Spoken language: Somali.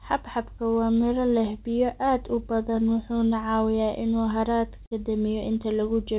Xabxabka waa miro leh biyo aad u badan wuxuuna caawiyaa inuu haraadka damiyo inta lagu jiro